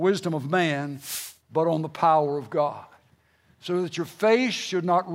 wisdom of man, but on the power of God. So that your faith should not